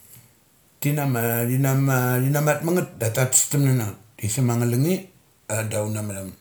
tinama, tina mat mangeth da tes tan na na ngeth. Isem angnga lunge a ds un na matha mur.